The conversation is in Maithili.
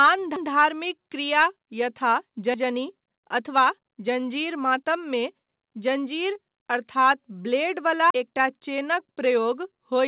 आन धार्मिक क्रिया यथा जनी अथवा जंजीर मातममे जंजीर अर्थात ब्लेड बला एकटा चेनक प्रयोग होइत